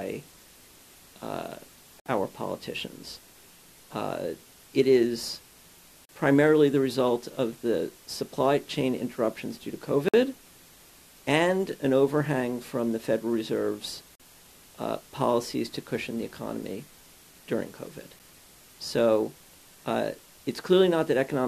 uh, our politicians. Uh, it is primarily the result of the supply chain interruptions due to COVID and an overhang from the Federal Reserve's uh, policies to cushion the economy during COVID. So uh, it's clearly not that economic